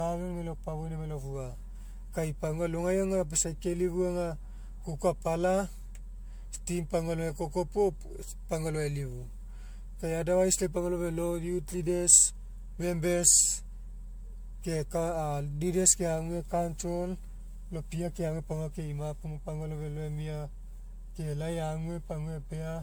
ekafelo mo emai elao opofoina emai elao fua. Kai pagua aloisai amu isai kelufu aga kuku apala, steam pagua alogai ekoko puo pagua alo elifu. Kai otherwise lau eu pagua alo felo youth leaders members ke ka leaders keague council lopia keague pagua alo ke'ima puo pagua alo felo emia ke lai ague pagua epea